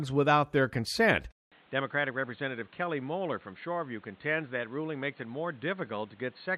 without their consent. Democratic Representative Kelly Moeller from Shoreview contends that ruling makes it more difficult to get sex